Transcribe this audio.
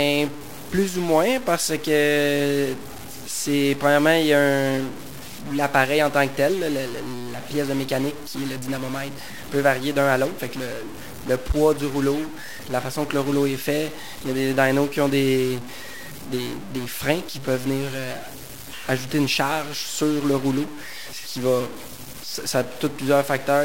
plus ou moins, parce que c'est. Premièrement, il y a un l'appareil en tant que tel, la, pièce de mécanique qui est le dynamomètre, peut varier d'un à l'autre. Fait que le, poids du rouleau, la façon que le rouleau est fait, il y a des dynos qui ont des, des, freins qui peuvent venir euh, ajouter une charge sur le rouleau, ce qui va... Ça, toutes a plusieurs facteurs